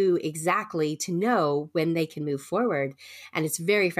exactly to know when they can move forward, and it's very